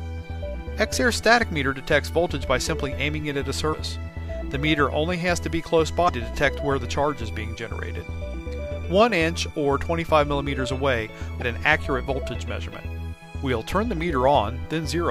EXAIR static meter detects voltage by simply aiming it at a surface. The meter only has to be close by to detect where the charge is being generated. 1 inch or 25 millimeters away an accurate voltage measurement. We'll turn the meter on, then zero